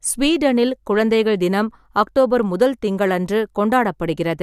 ஸ்வீடனில், குழந்தைகள் தினம் அக்டோபர் முதல் திங்களன்று கொண்டாடப்படுகிறது.